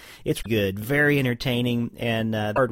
It's good, very entertaining, and uh, hard